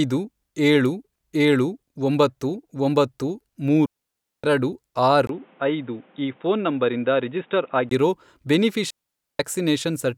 ಐದು, ಏಳು, ಏಳು, ಒಂಬತ್ತು, ಒಂಬತ್ತು, ಮೂರು, ಎರಡು, ಆರು, ಐದು, ಈ ಫ಼ೋನ್ ನಂಬರಿಂದ ರಿಜಿಸ್ಟರ್ ಆಗಿರೋ ಬೆನಿಫಿ಼ಷರಿಯ ವ್ಯಾಕ್ಸಿನೇಷನ್